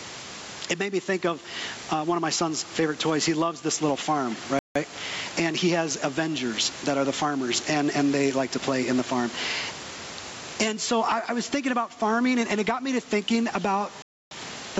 It made me think of uh, one of my son's favorite toys. He loves this little farm, right? And he has Avengers that are the farmers, and, and they like to play in the farm. And so I, I was thinking about farming, and, and it got me to thinking about the